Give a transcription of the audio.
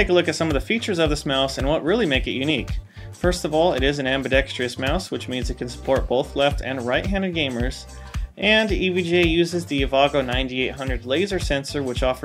take a look at some of the features of this mouse and what really make it unique. First of all, it is an ambidextrous mouse, which means it can support both left and right-handed gamers, and EVGA uses the Avago 9800 laser sensor which offers